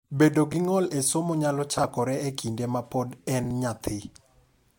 Bedo gi ng’ol e somo nyalo chakore e kinde ma pod en nyathi.